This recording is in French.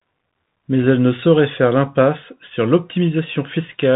Mais elle ne saurait faire l’impasse sur l’optimisation fiscale